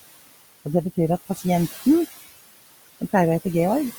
Og det betyr at pasienten, som pleier å hete Georg...